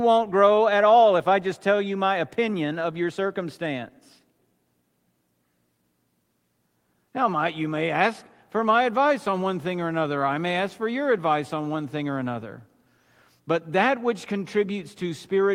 won't grow at all if I just tell you my opinion of your circumstance. Now, might you may ask for my advice on one thing or another. I may ask for your advice on one thing or another. But that which contributes to spiritual